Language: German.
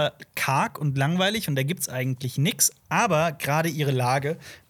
karg und langweilig und da gibt es eigentlich nichts, aber gerade ihre Lage